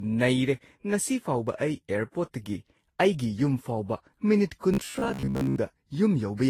ꯅꯩꯔꯦ! ꯉꯁꯤ ꯐꯥꯎꯕ ꯑꯩ ꯑꯦꯌꯔꯄꯣꯔꯠꯇꯒꯤ ꯑꯩꯒꯤ ꯌꯨꯝ ꯐꯥꯎꯕ ꯃꯤꯅꯤꯠ ꯳꯰ꯒꯤ ꯃꯅꯨꯡꯗ ꯌꯨꯝ ꯌꯧꯕ